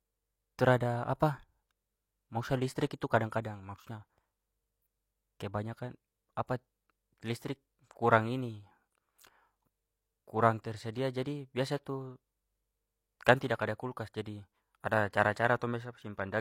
trada maksudnya listrik itu kadang-kadang. Maksudnya kebanyakan listik kurang kurang tersedia jadi biasa tu kan tidak ada kulkas jadi ada cara-cara. Tong biasa simpan